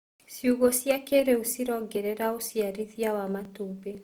Ciugũ cia kĩrĩu cirongerera ũciarithia wa matumbĩ.